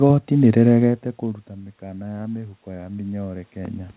Igoti niriregete kũruta mikana ya mihuko ya minyore Kenya.